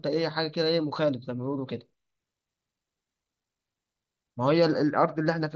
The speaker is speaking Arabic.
ايه حاجه كده ايه مخالف زي ما بيقولوا كده ما هي ال- الارض اللي احنا